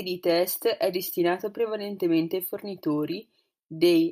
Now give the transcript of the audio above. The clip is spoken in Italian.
di test è destinato prevalentemente ai fornitori dei